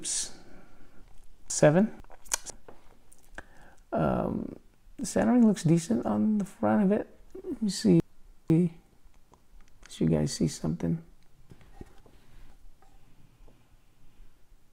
Hoops 7. Um, the centering looks decent on the front of it. Let me see. Should you guys see something?